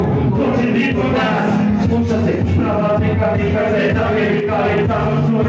dođi ti kod nas Sluša se, prava slika, nikad se zavijeli Kali, samo curi,